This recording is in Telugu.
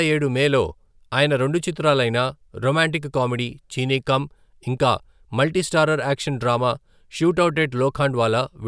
ఏడు మేలో, ఆయన రెండు చిత్రాలైన రొమాంటిక్ కామెడీ చీనీ కమ్ ఇంకా multi starrer action drama shootout at Lokhandwala